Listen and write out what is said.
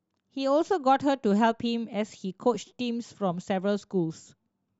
he also got her to help him as he coached teams from several schools